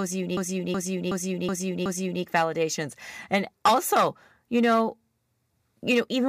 those unique validations. And also, you know, you know, even